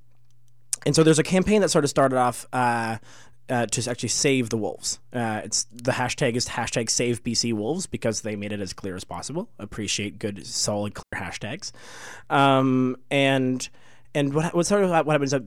and so there's a campaign that sort of started off uh, uh, to actually save the wolves. Uh, it's the hashtag is hashtag save BC wolves because they made it as clear as possible. Appreciate good, solid, clear hashtags. Um, and and what what sort of what happens?